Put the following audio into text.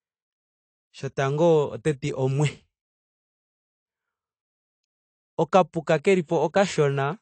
shotango oteti omwe. Okapuka kelipo okashona